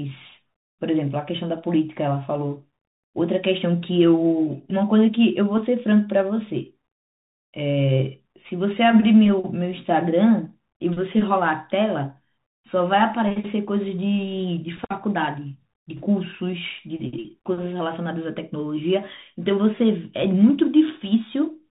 por exemplo, a questão da política, ela falou. Outra questão que eu. Uma coisa que eu vou ser franco pra você. é, Se você abrir meu, meu Instagram e você rolar a tela, só vai aparecer coisas de, de faculdade, de cursos, de, de coisas relacionadas à tecnologia. Então você é muito difícil